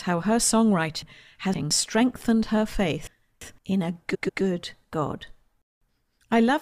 how her songwriting has strengthened her faith in a good God. I love